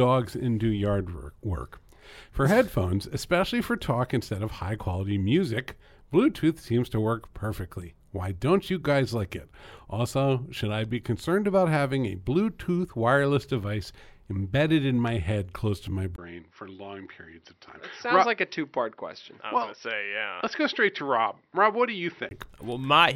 dogs and do yard work. For headphones, especially for talk instead of high quality music, Bluetooth seems to work perfectly. Why don't you guys like it? Also, should I be concerned about having a Bluetooth wireless device embedded in my head close to my brain for long periods of time? It sounds Rob, like a two part question. I was well, going to say, yeah. Let's go straight to Rob. Rob, what do you think? Well, my